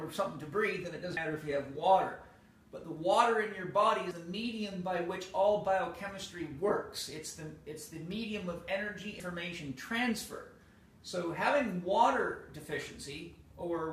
or something to breathe then it doesn't matter if you have water. But the water in your body is the medium by which all biochemistry works. It's the, it's the medium of energy information transfer. So having water deficiency or